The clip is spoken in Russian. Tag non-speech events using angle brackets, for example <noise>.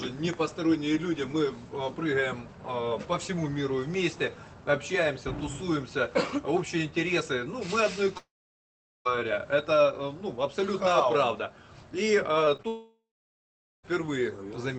не посторонние люди, мы э, прыгаем э, по всему миру вместе, общаемся, тусуемся, <coughs> общие интересы, ну, мы одной говоря. Это, э, ну, абсолютная правда. И э, то, впервые,